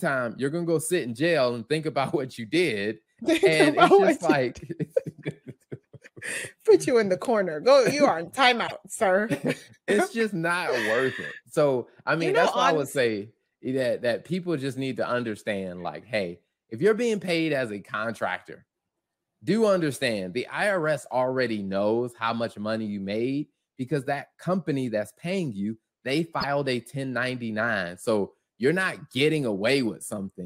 meantime, you're going to go sit in jail and think about what you did and it's just like put you in the corner. Go, you are in timeout, sir. it's just not worth it. So I mean, you know, that's why I would say that that people just need to understand, like, hey, if you're being paid as a contractor, do understand the IRS already knows how much money you made because that company that's paying you, they filed a 1099. So you're not getting away with something.